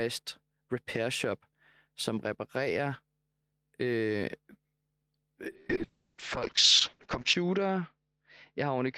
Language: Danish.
repair shop, som reparerer øh, øh, folks computer, jeg har ordentligt